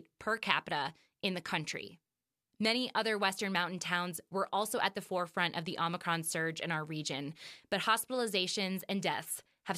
per capita in the country. Many other Western Mountain towns were also at the forefront of the Omicron surge in our region, but hospitalizations and deaths have